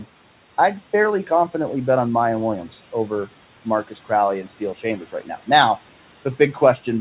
I'd fairly confidently bet on Miyan Williams over Marcus Crowley and Steele Chambers right now. Now, the big question